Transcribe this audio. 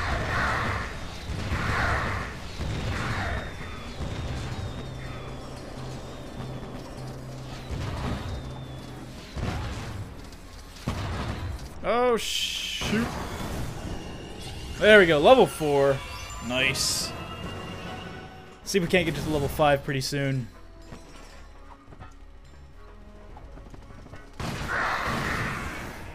Oh, shoot. There we go. Level 4. Nice. See if we can't get to level 5 pretty soon.